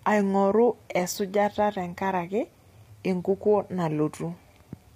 aingoru esujata tenkaraki enkukuo nalotu.